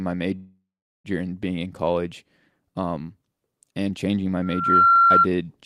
my major and being in college um and changing my major i did